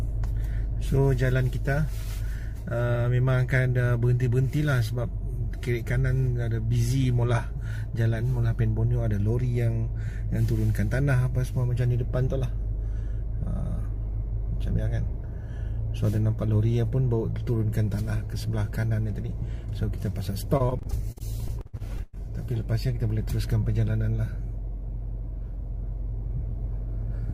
so jalan kita uh, memang akan ada berhenti-berhenti lah sebab kiri kanan ada busy mula jalan mula penbonio ada lori yang yang turunkan tanah apa semua macam di depan tu lah uh, macam ni kan so ada nampak lori yang pun bawa turunkan tanah ke sebelah kanan ni tadi so kita pasal stop tapi lepasnya kita boleh teruskan perjalanan lah